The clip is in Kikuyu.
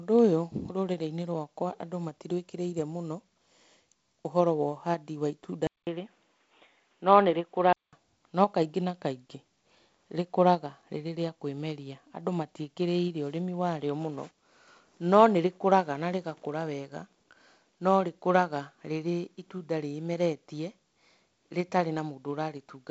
Ũndũ ũyũ rũrĩrĩ-inĩ rwakwa andũ matirwĩkĩrĩirĩ mũno, ũhoro wa ũhandi wa itunda rĩrĩ, no nĩrĩkũraga. No kaingĩ na kaingĩ rĩkũraga rĩrĩ rĩa kwĩmeria, andũ matiĩkĩrĩire ũrĩmi warĩo mũno, no nĩrĩkũraga na rĩgakũra wega, no rĩkũraga rĩrĩ itunda rĩmeretie rĩtarĩ na mũndũ ũrarĩtungatĩra.